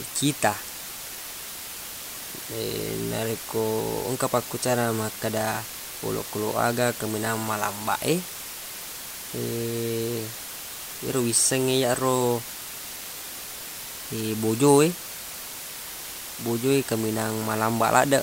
cita narekko engka pakkucara makkada olokoloq aga kaminang malambaq e ero wissengnge iyyaq ro bojo e bojo e kaminang malambaq laddeq